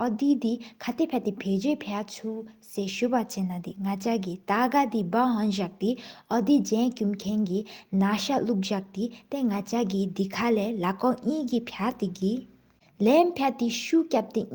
ཏ་ད་ནག་ཅག་གི་སྡེ་དི་གྱི་སག་ཡ་ཡ་བྲོ་འོད། སྐོར་ཅེ་ན་དི་པ་སྡེ་གི་ཏ་དང་འིན། བག་ཧོན་ཟག་ཏེ་དོ་དི་ཙན་ཀུམ་ཀན་གི་ནས་སུ་ཀ་འིན། ལུག་ཟག་ཏེ་ད་ནག་གི་དེད་ལེ་ལེ་ཉེ་གི། ཕྱ་ཏེ་གི་ལམ་སྟོང་གི་སུག་ཀབ་ཏེ་མེན་ན་དི།